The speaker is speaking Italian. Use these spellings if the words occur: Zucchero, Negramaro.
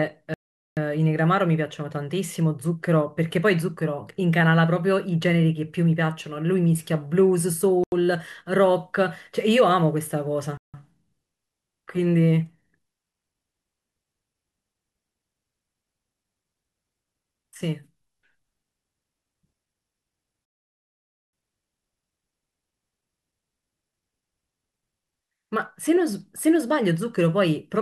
eh, i Negramaro mi piacciono tantissimo, Zucchero, perché poi Zucchero incanala proprio i generi che più mi piacciono. Lui mischia blues, soul, rock, cioè io amo questa cosa. Quindi, sì. Ma se non, s- se non sbaglio, Zucchero poi, proprio